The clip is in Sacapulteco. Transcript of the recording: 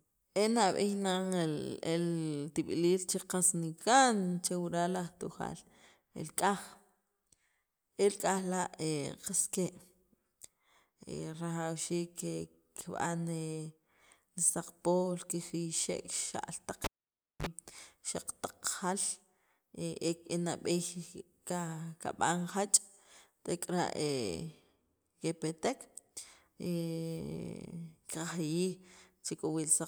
e nab'eey nan qas nigan che aj wural aj tujaal el k'aj el k'aj la' qas ke'rajawxiik kib'an e li saqpol kijiyxek xa'l taq xa'l taq jal enab'eey kab'an jaach' tek'ara' kepeteek kajiyij che'el k'o wii' li